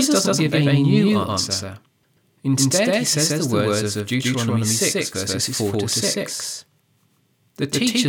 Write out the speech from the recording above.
Jesus doesn't give a new answer. Instead, he says the words of Deuteronomy 6, verses 4 to 6. The teachers